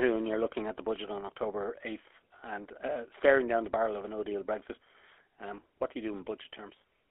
and you're looking at the budget on October 8th and uh, staring down the barrel of a no deal Brexit, um, what do you do in budget terms?